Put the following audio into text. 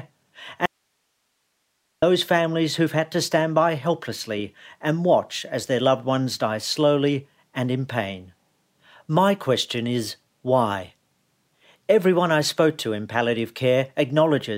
And those families who've had to stand by helplessly and watch as their loved ones die slowly and in pain. My question is why? Everyone I spoke to in palliative care acknowledges